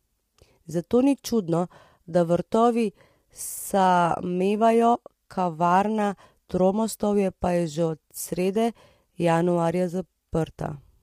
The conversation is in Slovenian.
Zato ni čudno, da vrtovi samevajo, kavarna Tromostovje pa je že od srede januarja zaprta.